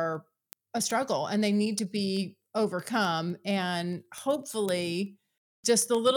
a struggle and they need to be overcome. And hopefully, just the little